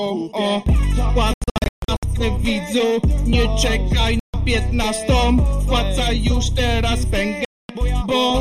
o. Płacaj kaskę widzu, nie czekaj piętnastą. Płacaj już teraz pęgę, bo